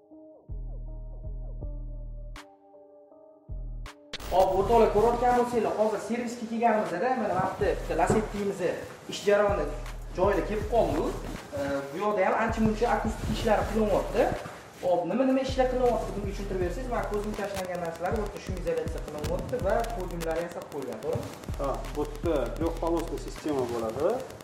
hop o'rtoqlar ko'rayotgan bo'lsanglar hozir servisga kelganimizda mana mana bitta bitta lasettimizni ish jarayoni joyida kelib qoldi bu yoqda ham ancha muncha akustik ishlar qilinyapti hop nima nima ishlar qilinyapti bunga tushuntirib bersangiz mana ko'zimga tashlangan narsalar bu yerda shum izolyatsiya qilinyapti va podiumlar yasab qo'yilgan to'g'rimi ha bu yerda трехполосный sistema bo'ladi